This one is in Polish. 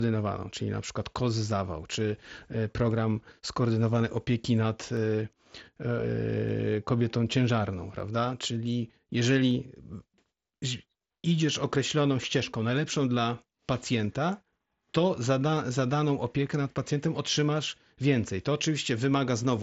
koordynowaną, czyli na przykład KOS Zawał, czy e, program skoordynowanej opieki nad kobietą ciężarną, prawda? Czyli jeżeli idziesz określoną ścieżką, najlepszą dla pacjenta, to za daną opiekę nad pacjentem otrzymasz więcej. To oczywiście wymaga znowu